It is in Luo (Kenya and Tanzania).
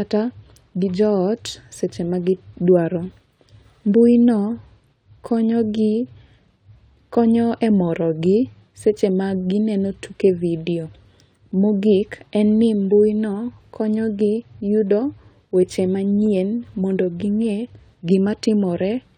gi jo ot seche ma gi dwaro. Mbui no konyo gi konyo e moro gi seche ma gi neno tuke video. Mo ogik en ni mbui no konyo gi yudo weche manyien mondo gi nge gi ma timore